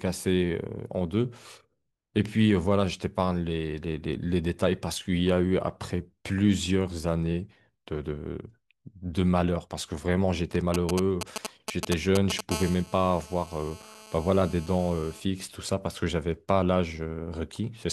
cassée euh, en deux. Et puis, euh, voilà, je t'épargne les, les, les, les détails parce qu'il y a eu, après plusieurs années de, de, de malheur, parce que vraiment, j'étais malheureux, j'étais jeune, je pouvais même pas avoir euh, bah voilà, des dents euh, fixes, tout ça, parce que j'avais pas l'âge euh, requis. C'est ce